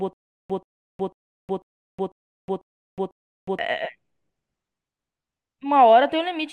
Uma hora tem um limite.